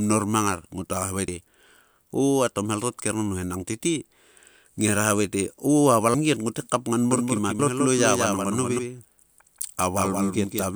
mnor mang ngar. Ngota havae te. o-a tomhel to tkernonho. enang tete. ngero havae te o-a valmget. ngote kkapngan mor kim a tomhelo tlo ya vanang ko nove a valmget ta